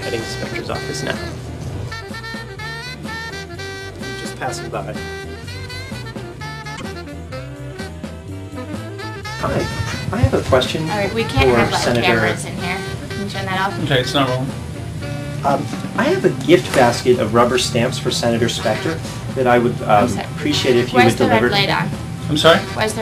heading to Specter's office now. I'm just passing by. Hi, I have a question. All right, we can't have like, Senator... cameras in here. Can you turn that off? Okay, it's not rolling. Um, I have a gift basket of rubber stamps for Senator Specter that I would um, appreciate if you Where's would deliver. Where's the red light on? I'm sorry? Where's the